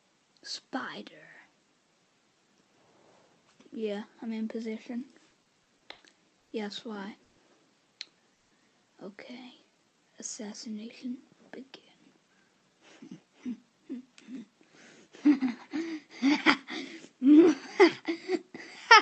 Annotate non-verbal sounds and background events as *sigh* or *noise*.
Spider. Yeah, I'm in position. Yes, why? Okay. Assassination begin. *laughs*